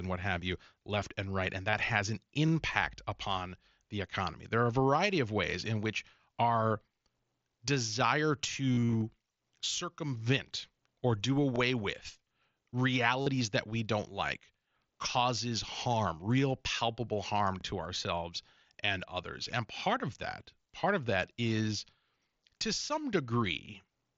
and what have you, left and right. And that has an impact upon the economy. There are a variety of ways in which our desire to circumvent or do away with realities that we don't like causes harm, real palpable harm to ourselves and others. And part of that, part of that is to some degree,